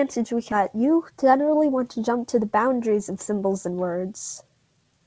advantage we can that you generally want to jump to the boundaries of symbols and words.